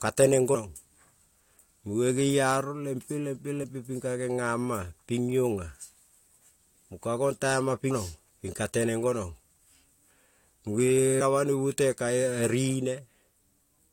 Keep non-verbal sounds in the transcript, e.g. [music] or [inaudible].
ka teneng gonong, muge-e [unintelligible] lampe, lampe, lampe ping kage nga- ma-a ping iang-a, ka gontai ma ping gonong ping ka teneng gonong, muge-e rengkamang ni-mute ka-e rine,